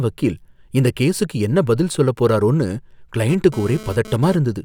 வக்கீல் இந்த கேஸுக்கு என்ன பதில் சொல்லப் போறாரோன்னு கிளையண்டுக்கு ஒரே பதட்டமா இருந்தது.